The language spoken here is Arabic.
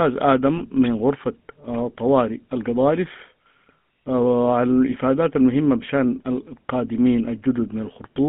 آدم من غرفة آه، طوارئ القضارف آه، على الإفادات المهمة بشأن القادمين الجدد من الخرطوم